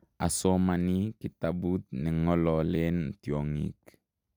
asomani kitabut neng'ololen tyongik